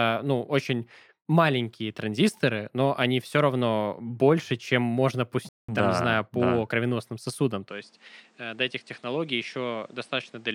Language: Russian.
ну, очень маленькие транзисторы, но они все равно больше, чем можно пустить, там, да, не знаю, по да. кровеносным сосудам. То есть э, до этих технологий еще достаточно